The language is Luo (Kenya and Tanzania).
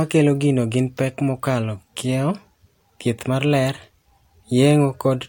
kelo gino gin pek mokalo kiewo, thieth mar ler, yeng'o kod